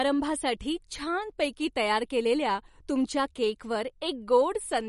समारंभासाठी छानपैकी तयार केलेल्या तुमच्या केकवर एक गोड